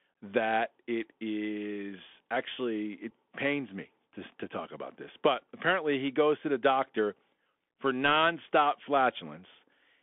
that it is actually it pains me to, to talk about this. But apparently he goes to the doctor for nonstop flatulence,